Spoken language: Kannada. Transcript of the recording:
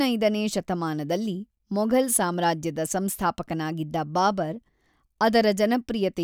ಹದಿನೈದು ನೇ ಶತಮಾನದಲ್ಲಿ ಮೊಘಲ್ ಸಾಮ್ರಾಜ್ಯದ ಸಂಸ್ಥಾಪಕನಾಗಿದ್ದ ಬಾಬರ್, ಅದರ ಜನಪ್ರಿಯತೆಯನ್ನು